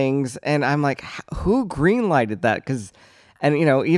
things and I'm like, who greenlighted that? Because, and you know, even